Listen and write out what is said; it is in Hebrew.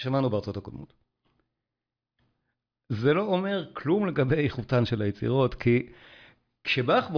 ששמענו בארצות הקודמות. זה לא אומר כלום לגבי איכותן של היצירות, כי כשבאך